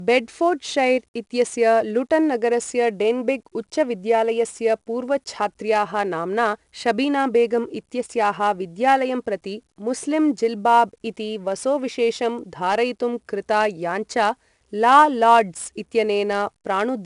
Bedfordshire इत्यस्य Luton नगरस्य Denbigh उच्चविद्यालयस्य पूर्वछात्र्याः नाम्ना शबीना बेगम् इत्यस्याः विद्यालयं प्रति मुस्लिम् जिल्बाब् इति वसोविशेषं धारयितुं कृता याच्ञा ला लार्ड्स् इत्यनेन प्राणुद्यत।